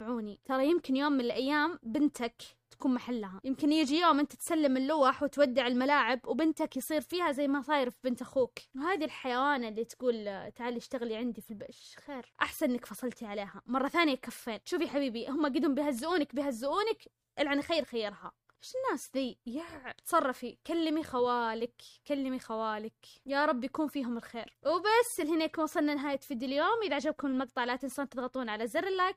تتابعوني ترى يمكن يوم من الأيام بنتك تكون محلها يمكن يجي يوم انت تسلم اللوح وتودع الملاعب وبنتك يصير فيها زي ما صاير في بنت اخوك وهذه الحيوانه اللي تقول تعالي اشتغلي عندي في البش خير احسن انك فصلتي عليها مره ثانيه كفين شوفي حبيبي هم قدهم بيهزئونك بيهزئونك العن خير خيرها ايش الناس ذي يا تصرفي كلمي خوالك كلمي خوالك يا رب يكون فيهم الخير وبس لهنا يكون وصلنا نهاية فيديو اليوم إذا عجبكم المقطع لا تنسون تضغطون على زر اللايك